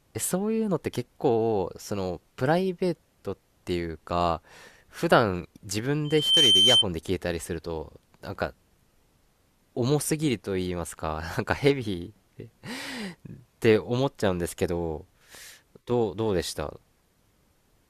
え、そういうのって結構、その、プライベートっていうか、普段自分で一人でイヤホンで聞いたりすると、なんか、重すぎると言いますか、なんかヘビーって思っちゃうんですけど、どう、どうでした